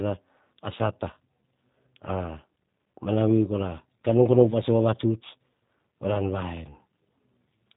para a sata, mana vi kora. Taim no gono upas o vavatsuts voro va en.